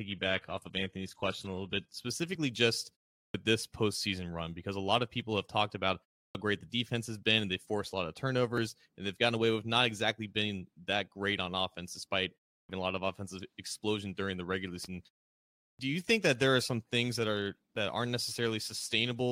piggyback off of Anthony's question a little bit, specifically just with this postseason run, because a lot of people have talked about how great the defense has been, and they forced a lot of turnovers, and they've gotten away with not exactly being that great on offense, despite having a lot of offensive explosion during the regular season. Do you think that there are some things that are that aren't necessarily sustainable